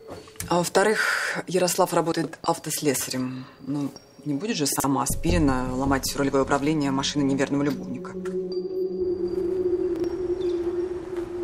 А во-вторых, Ярослав работает автослесарем. Ну, не будет же сама Спирина ломать рулевое управление машины неверного любовника.